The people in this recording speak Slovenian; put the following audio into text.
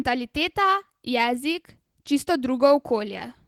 Mentaliteta, jezik, čisto drugo okolje.